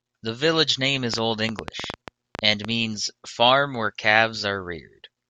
The village name is Old English, and means 'farm where calves are reared'.